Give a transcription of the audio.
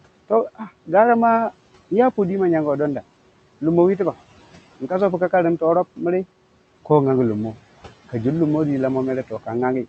toh a garama, nya eui dima yanguwa donda lummo wii tibbag nkasuwai u kakarin toh rop miri ko nangi lummo ka jor- lummo dii mere lamuwei kan angi